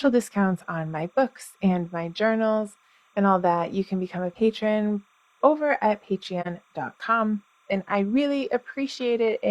discounts on my books and my journals and all that, you can become a patron over at patreon.com. And I really appreciate it.